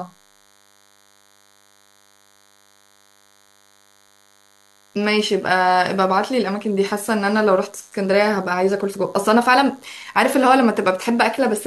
ماشي ابقى ابقى ابعت لي الاماكن دي حاسه ان انا لو رحت اسكندريه هبقى عايزه اكل سجق اصل انا فعلا عارف اللي هو لما تبقى بتحب اكله بس